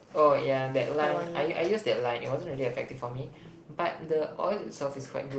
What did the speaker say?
oh yeah that line I I use that line it wasn't really effective for me but the oil itself is quite